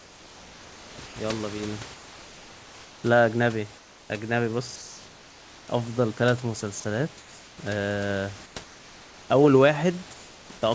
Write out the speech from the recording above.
يلا بينا لا اجنبي اجنبي بص افضل ثلاث مسلسلات آه، اول واحد ده